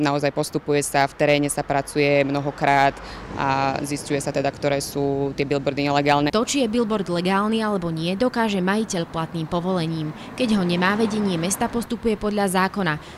naozaj postupuje sa, v teréne sa pracuje mnohokrát a zistuje sa teda, ktoré sú tie billboardy nelegálne. To, či je billboard legálny alebo nie, dokáže majiteľ platným povolením. Keď ho nemá vedenie mesta, postupuje podľa zákona.